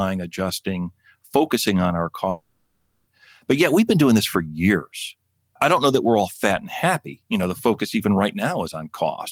adjusting, focusing on our cost but yet we've been doing this for years. I don't know that we're all fat and happy. You know, the focus even right now is on cost.